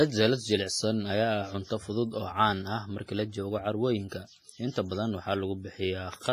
Pretzels jilicsan ayaa ah cunto fudud oo caan ah marka la joogo carwooyinka, inta badan waxaa lagu bixiyaa